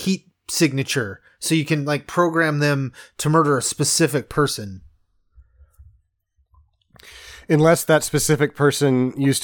heat signature, so you can like program them to murder a specific person. Unless that specific person used